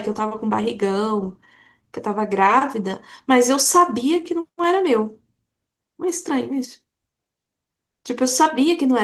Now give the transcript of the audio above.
que eu tava com barrigão, que eu tava grávida, mas eu sabia que não era meu. Não é estranho isso? Tipo, eu sabia que não